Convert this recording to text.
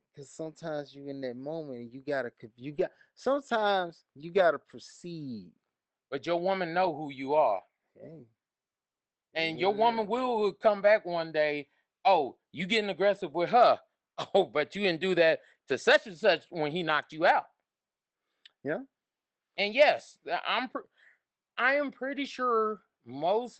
Cause sometimes you in that moment and you gotta you got sometimes you gotta proceed but your woman know who you are. And your woman will come back one day. Oh, you getting aggressive with her. Oh, but you didn't do that to such and such when he knocked you out. Yeah. And yes, I'm pre- I am pretty sure most